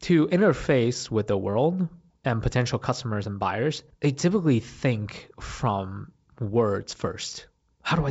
to interface with the world and potential customers and buyers, they typically think from words first. How do I